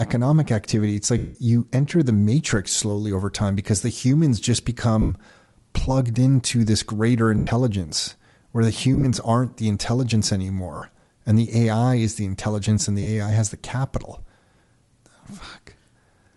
economic activity. It's like you enter the matrix slowly over time because the humans just become plugged into this greater intelligence where the humans aren't the intelligence anymore and the AI is the intelligence and the AI has the capital. Oh, fuck.